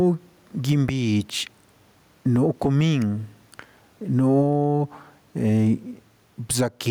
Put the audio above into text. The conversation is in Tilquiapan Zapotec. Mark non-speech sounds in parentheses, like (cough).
gyinꞌ bich, no komin, no (hesitation) bza